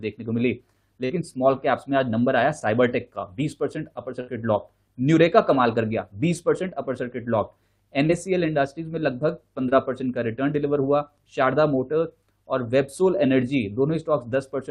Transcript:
देखने को मिली लेकिन स्मॉल कैप्स में आज नंबर आया साइबरटेक का बीस percent upper circuit lock Neureka कमाल कर गया बीस percent upper circuit lock N industries में लगभग पंद्रह परसेंट का रिटर्न डिलीवर हुआ शारदा मोटर और वेबसोल एनर्जी दोनों स्टॉक्स दस परसेंट